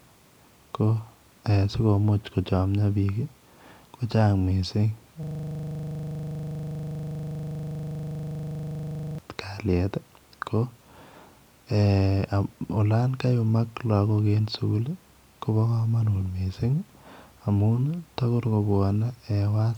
ko sikomuch kochamia bik kochanga mising kalyet ko olan kayumak lagok en sugul Koba kamanut mising takorkobwanen en